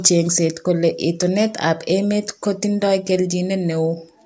chengset kole itonet ab emet ko tindoi kelnjinet neo